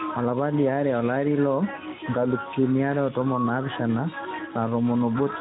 olapa liare olari loo nkalisuni are tomon o naapishana saa tomon obo